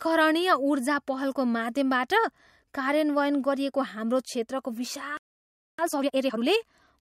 नवीकरणीय ऊर्जा पहलको माध्यमबाट कार्यान्वयन गरिएको हाम्रो क्षेत्रको विशाल सौर्य एर्रेहरूले